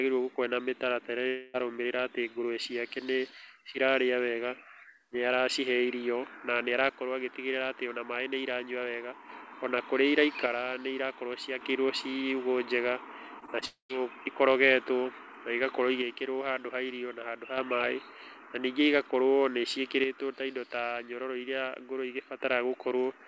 agĩrĩirwo gũkorwo na mĩtaratara ararũmĩrĩra atĩ ngũrwe ciake nĩ cirarĩa wega, nĩ aracihe irio na nĩ arakorwo agĩtigĩrĩra atĩ ona maĩ nĩ iranyua wega, ona kũrĩa iraikara nĩ irakorwo ciakĩirwo ciugũ njega na ciugũ ikorogetwo, na igakorwo igĩkĩrwo handũ ha irio na handũ ha maĩ. Na ningĩ igakorwo nĩ ciĩkĩrĩtwo ta indo ta nyororo irĩa ngũrũe igĩbataraga gũkorwo